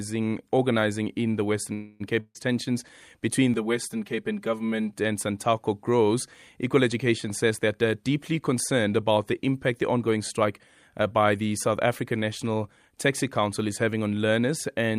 organizing in the Western Cape. As tensions between the Western Cape and government and Santaco grows, Equal Education says that they're deeply concerned about the impact the ongoing strike uh, by the South African National Taxi Council is having on learners and